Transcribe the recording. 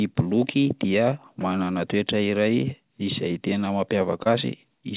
ny boloky dia manana toetra iray izay tena mampiavaka azy